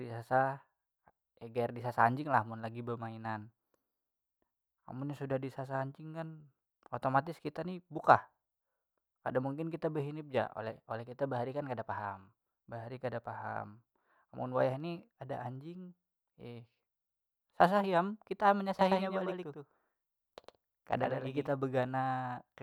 disasah gair disasah anjing lah mun lagi bemainan amunnya sudah disasah anjing kan otomatis kita ni bukah kada mungkin kita behinip ja oleh oleh kita kan bahari kan kada paham, bahari kada paham, mun wayah ni ada anjing sasahi am kita menyasahinya balik tu kada lagi kita begana